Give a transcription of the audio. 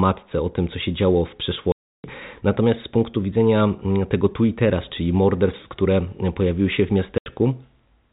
matce, o tym, co się działo w przeszłości. Natomiast z punktu widzenia mm, tego Twittera, czyli morderstw, które pojawiły się w miasteczku,